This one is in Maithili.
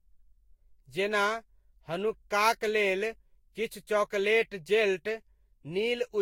जेना, हनुक्काक लेल किछु चॉकलेट जेल्ट, नील